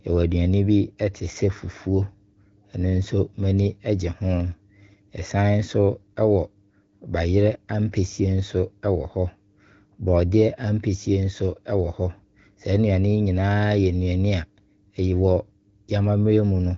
Yɛwɔ aduane bi ɛte sɛ fufuo, ɛno nso m'ani ɛgye ho Yɛ san nso ɛwɔ Bayerɛ ampesie nso wɔ hɔ, Borɔdeɛ ampesie nso ɛwɔ hɔ. Saa nnuane yi nyinaa yɛ nnuane a, wɔ yɛn amammerɛ mu no,